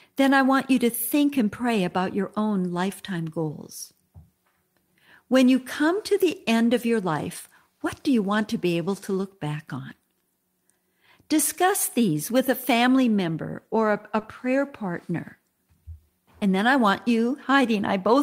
Then I want you to think and pray about your own lifetime goals. When you come to the end of your life, what do you want to be able to look back on? Discuss these with a family member or a, a, prayer partner. And then I want you, Heidi and I both